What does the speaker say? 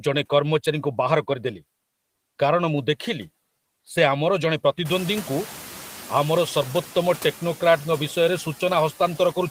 ଜଣେ କର୍ମଚାରୀଙ୍କୁ ବାହାର କରିଦେଲି, କାରଣ ମୁଁ ଦେଖିଲି ସେ ଆମର ଜଣେ ପ୍ରତିଦ୍ୱନ୍ଦ୍ୱୀଙ୍କୁ ଆମର ସର୍ବୋତ୍ତମ ଟେକ୍ନୋକ୍ରାଟଙ୍କ ବିଷୟରେ ସୂଚନା ହସ୍ତାନ୍ତର